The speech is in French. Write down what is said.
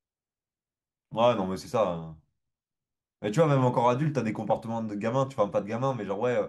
Ouais, non mais c'est ça. euh. Mais tu vois, même encore adulte, t'as des comportements de gamin, tu enfin pas de gamin, mais genre ouais, euh,